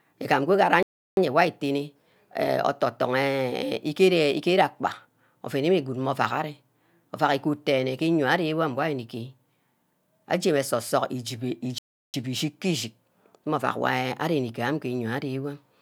igam ugameh aye wor ari tene, eh oto-ton eh igere akpa, oven enwe good mme ovack ari, ovack igoat denne eyio ga mbu wor ari-ni-gaer ajemeh esug-syg igubor ishig-ke ishig, mmeh ovack wor ari nni geh amin ke eyio ari-wor